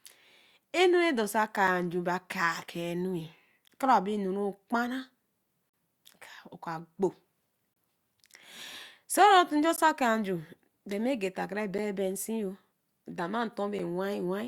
ɛnu redo-so aka nju ba kakaenu-ɛh kra'be enu okpara oka ogbo sa ow nja oso akaa nju dema guta kere bebee nsi-oh dema ntor be wai